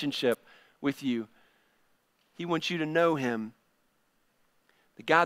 with you. He wants you to know him. The God